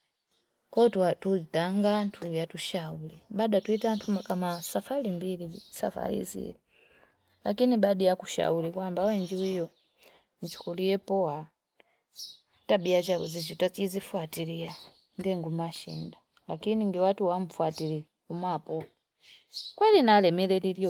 Kwa tu tundanga, tu yatushawli. Bada tuitatuma kama safali mbili, safalizi. Lakini bada ya kushawli, kwa mbawe njiu yu, nchukulie poa. Hita biaja uzizi, tutatizi, fuatiria. Ndengu mashenda. Lakini njiu atu wa mpufuatiri, umapotu. Kweli na ale mire dirio